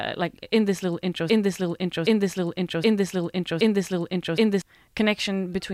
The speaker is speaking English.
like in this little intro connection between